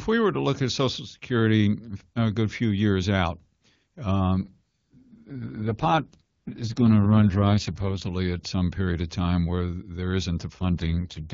if we were to look at Social Security uh, a good few years out, um, the pot is going to run dry supposedly at some period of time where there isn't the funding to